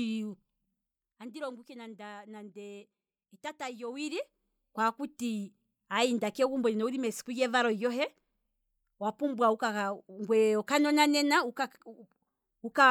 andi longo ike nande etata lyowili, kwaa kuti inda kegumbo nena owuli mevalo lyohe, owa pumbwa wuka, ngweye okanona, owa pumbwa wuka